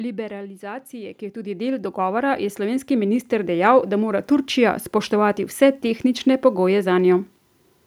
liberalizacije, ki je tudi del dogovora, je slovenski minister dejal, da mora Turčija spoštovati vse tehnične pogoje zanjo.